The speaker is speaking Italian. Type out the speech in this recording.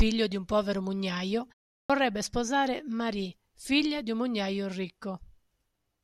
figlio di un povero mugnaio, vorrebbe sposare Marie, figlia di un mugnaio ricco.